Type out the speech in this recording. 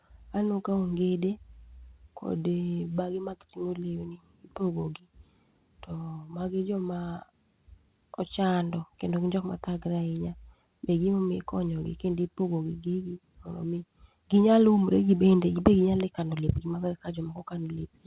Aneno ka ongede kodi bage mag ting'o lewni, ipogo gi. To magi joma ochando kendo gin jokma thagre ahinya. Be e gimomiyo ikonyogi kendipogogi gigi mondo mi ginyal umre gibende. Gimbe ginyale kano lepgi maber kaka jomoko kano lepgi.